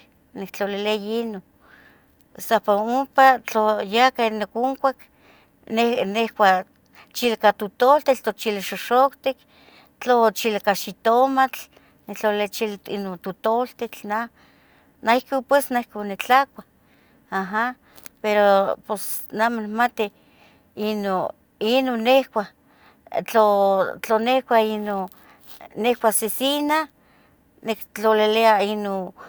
nictlalilia inon, san pa ompa tlo yonoconcuac. Nihcuah chili ica totoltitl, tochili xoxoctic, tlo chili ica xitomatl nictlalilia chili ica inon totoltitl, nah ohcon pues ica nitlahcuah, pues neh amo nicmatih Inon nihcua. Tla nicua cecina, nictlalilia